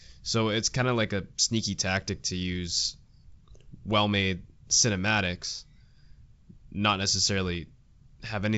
So it's kind of like a sneaky tactic to use well made cinematics, not necessarily have